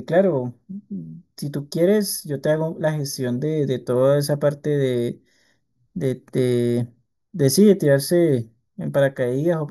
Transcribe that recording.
claro, si tú quieres, yo te hago la gestión de, de toda esa parte de, de, de sí, de tirarse en paracaídas o